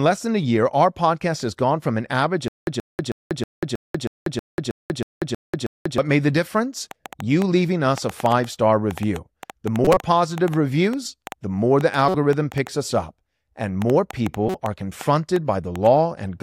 less than a year, our podcast has gone from an average What made the difference? You leaving us a five star review. The more positive reviews, the more the algorithm picks us up, and more people are confronted by the law and